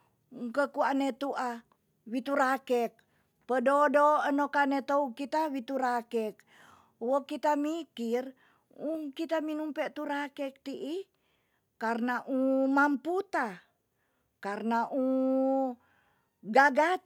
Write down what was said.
kekua ne tu'a witurakek pedodo enokan ni tou kita witurakek. wo kita mikir um kita minumpe turakek ti'i karena um mamputa karena um gagata.